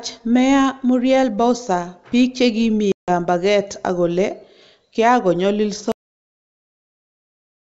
Meya Muriel Bowser biik che Kimi kambaget akole kiagonyololoso